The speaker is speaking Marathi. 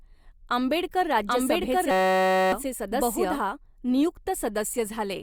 आंबेडकर राज्यसभेचे बहुधा नियुक्त सदस्य झाले.